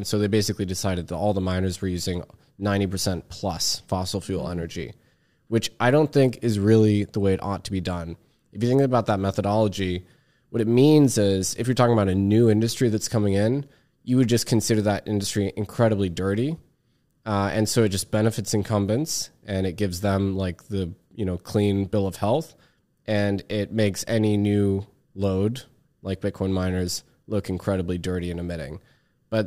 And so they basically decided that all the miners were using 90% plus fossil fuel energy, which I don't think is really the way it ought to be done. If you think about that methodology, what it means is if you're talking about a new industry that's coming in, you would just consider that industry incredibly dirty uh, and so it just benefits incumbents and it gives them like the you know clean bill of health and it makes any new load like bitcoin miners look incredibly dirty and emitting but